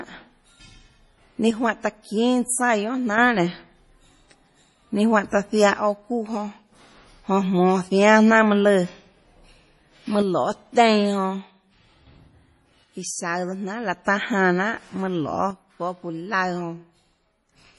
jnanhà çínâ tsaíã guionâ jnanhàninâ juáhã taã çínâ tsaíã guionâ jnanhàninâ juáhã taã ziaã ouã çuúhã jonã jmonå ziánâ jnanà mønâ lùã mønã loê teinã jonã iã saøå tsøã jnanà lahê tanâ janã jnanhà manã loê çóâ çuuã laøã jonã